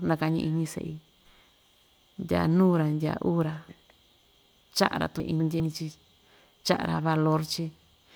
ñakañi iñi se'i ndya nuu‑ra ndyaa uu‑ra cha'a‑ra tundye iñi chií cha'a‑ra valor chií